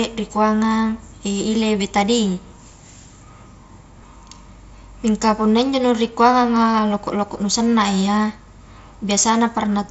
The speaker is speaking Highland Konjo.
rie ri kuangang ile betadine, mingka punna injo nu rikuanganga loko-loko nu sanna iya, biasanna paranna